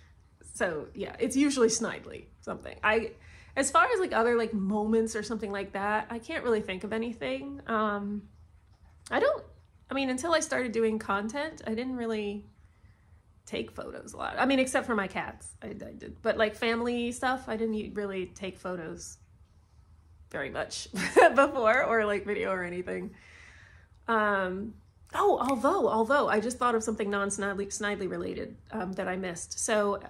So yeah, it's usually Snidely something. I as far as like other like moments or something like that, I can't really think of anything. Um I don't I mean until I started doing content, I didn't really take photos a lot. I mean except for my cats. I, I did. But like family stuff, I didn't really take photos very much before or like video or anything. Um, oh, although, although I just thought of something non-Snidely Snidely related um, that I missed. So